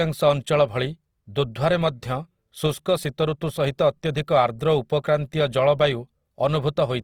ଅଧିକାଂଶ ଅଞ୍ଚଳ ଭଳି ଦୁଧ୍‌ୱାରେ ମଧ୍ୟ ଶୁଷ୍କ ଶୀତଋତୁ ସହିତ ଅତ୍ୟଧିକ ଆର୍ଦ୍ର ଉପକ୍ରାନ୍ତୀୟ ଜଳବାୟୁ ଅନୁଭୂତ ହୋଇଥାଏ